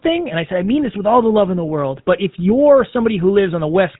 and I said, I mean this with all the love in the world, but if you're somebody who lives on the West